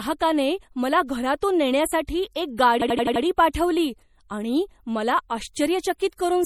ग्राहकाने मला घरातून नेण्यासाठी एक गाडी पाठवली आणि मला आश्चर्यचकित करून